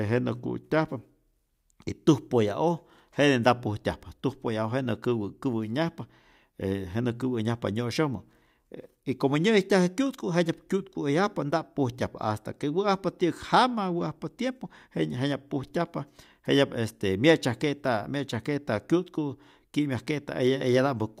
jenä ku'tyajpa y tuj poya'oj jete nta pujtyajpa, tuj poyaoj jenä käwä käwä'nyajpa, jenä käwänyajpa nyo'syojmä e' y como nyä'ijtyaj je kyu'tku jetyap kyu'tkuajyajpa nta'p pujtyajpa hasta que wä'ajpa ti'äk jama, wä'ajpa tiempo jenyap jenyap pujtyajpa, jenyap este mye'tzyajke'ta myetzyajke'ta kyu'tku, ki'myajke'ta eyata' eyata'mpä